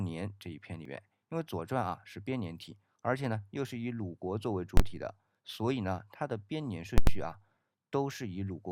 年这一篇里面，因为《左传》啊是编年体，而且呢又是以鲁国作为主体的，所以呢它的编年顺序啊都是以鲁国